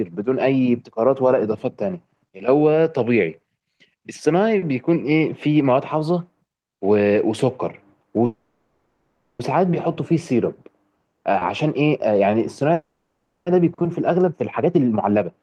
بدون أي ابتكارات ولا إضافات تانية اللي هو طبيعي الصناعي بيكون إيه فيه مواد حافظة و- وسكر وساعات بيحطوا فيه سيرب آه، عشان ايه آه، يعني الصناعي ده بيكون في الاغلب في الحاجات المعلبه مش مع- مثلا مش تروح محل العصير مثلا تقول له انا عايز